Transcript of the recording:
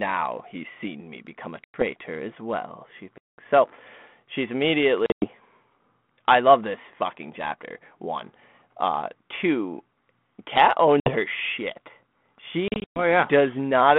now he's seen me become a traitor as well, she thinks. So she's immediately. I love this fucking chapter. One, uh, two. Cat owns her shit. She oh, yeah. does not